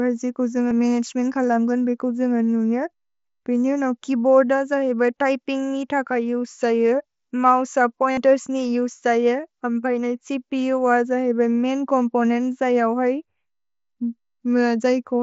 है जयकु जयम्। मनगेमेन्त् खलम्गन् बेकु जयम् हन्नु जयक्। पिनु न केय्बोअर्द जयब् त्य्पिन्ग् नि थकव् उसे थये। मोउसे अ पोइन्तेर्स् नि उसे थये। छ्पु अ मैन् चोम्पोनेन्त् जयव् है। जयकु